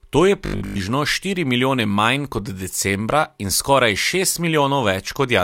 To je približno štiri milijone manj kot decembra in skoraj šest milijonov več kot